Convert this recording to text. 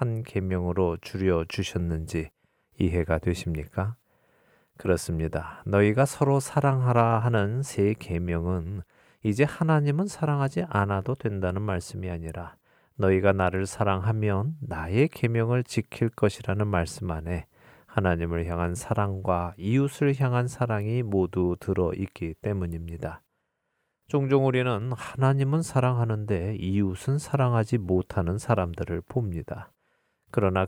한 계명으로 줄여 주셨는지 이해가 되십니까? 그렇습니다. 너희가 서로 사랑하라 하는 새 계명은 이제 하나님은 사랑하지 않아도 된다는 말씀이 아니라 너희가 나를 사랑하면 나의 계명을 지킬 것이라는 말씀 안에 하나님을 향한 사랑과 이웃을 향한 사랑이 모두 들어 있기 때문입니다. 종종 우리는 하나님은 사랑하는데 이웃은 사랑하지 못하는 사람들을 봅니다. 그러나